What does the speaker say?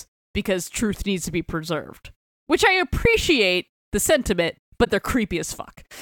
because truth needs to be preserved. Which I appreciate the sentiment, but they're creepy as fuck.